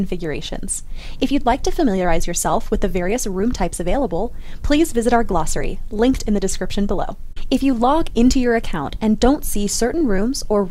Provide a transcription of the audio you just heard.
configurations. If you'd like to familiarize yourself with the various room types available, please visit our glossary, linked in the description below. If you log into your account and don't see certain rooms or